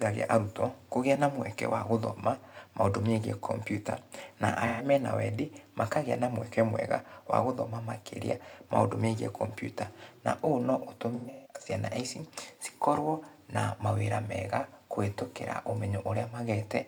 arutwo kũgĩa na mweke wa gũthoma, maũndũ megie computer, na mena wendi, makagĩa na mweke mwega, wa gũthoma makĩria maũndũ megie computer. Na ũũ no ũtũme, ciana ici, cikorũo, na mawĩra mega, kũhĩtũkĩra ũmenyo ũrĩa magĩte